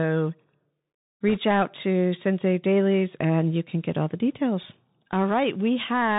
reach out to Sense8 Dailies and you can get all the details. All right, we have